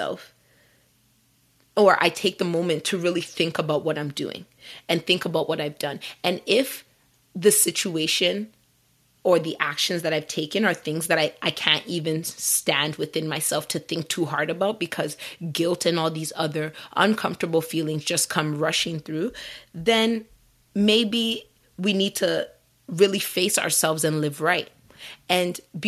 myself or I take the moment to really think about what I'm doing and think about what I've done and if the situation or the actions that I've taken are things that I, I can't even stand within myself to think too hard about because guilt and all these other uncomfortable feelings just come rushing through, then maybe we need to really face ourselves and live right. And